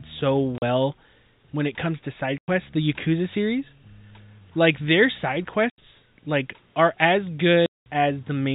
so well when it comes to side quests. The Yakuza series, like their side quests, like are as good as the main